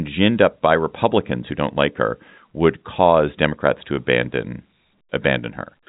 ginned up by Republicans who don't like her would cause Democrats to abandon abandon her.